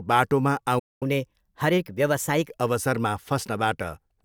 बाटोमा आउने हरेक व्यवसायिक अवसरमा फस्नबाट